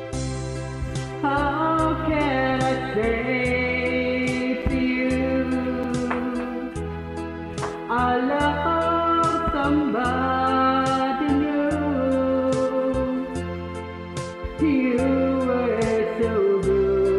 How can I say to you, I love somebody new? You were so